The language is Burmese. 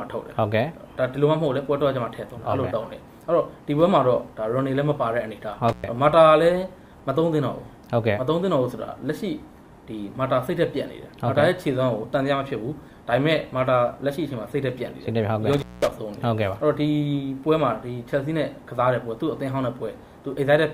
မှထုတ်တယ်ဟုတ်ကဲ့ဒါဒီလိုမှမဟုတ်လေပွဲတော့ကျမှထည့်သွင်းတာအဲ့လိုတောင်းတယ်အဲ့တော့ဒီပွဲမှာတော့ဒါ Ronnie လည်းမပါတဲ့အနေထားဟု့ Mata လည်းမသုံးသင့်တော့ဘူးဟုတ်ကဲ့မသုံးသင့်တော့ဘူးဆိုတာလက်ရှိဒီ Mata စိတ်သက်ပြက်နေတယ် Mata ရဲ့ခြေစွမ်းကိုတန်ကြမဖြစ်ဘူးဒါပေမဲ့ Mata လက်ရှိအချိန်မှာစိတ်သက်ပြက်နေတယ်စိတ်သက်ဟု်ဆုံးနေဟုတ်ကဲ့ပါအဲ့တော့ဒီပွဲမှာဒီ Chelsea နဲ့ကစားတဲ့ပွဲသူ့အသင်းဟောင်းတဲ့ပွဲသူ excited